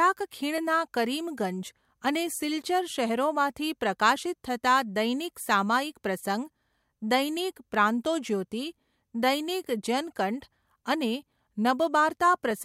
ખીણના કરીમગંજ અને સિલ્ચર શહેરોમાંથી પ્રકાશિત થતાં દૈનિક સામયિક પ્રસંગ, દૈનિક પ્રાંતોજ્યોતિ, દૈનિક જનકંઠ અને નબબાર્તા પ્રસંગ